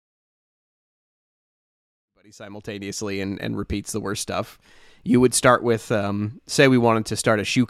that you know learns from everybody simultaneously and, and repeats the worst stuff you would start with um, say we wanted to start a shoe